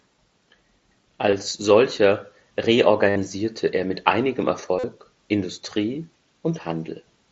Als solcher reorganisierte er mit einigem Erfolg Industrie und Handel.